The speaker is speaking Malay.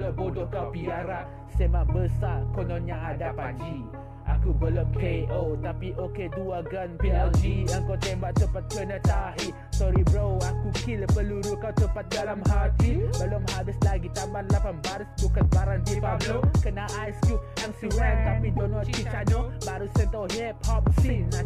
bodoh kau piara Semak besar kononnya ada panji Aku belum KO Tapi OK dua gun PLG Yang kau tembak tepat kena tahi Sorry bro aku kill peluru kau tepat dalam hati Belum habis lagi tambah lapan baris Bukan barang di Pablo Kena ice cube MC Ren Tapi don't know Baru sentuh hip hop scene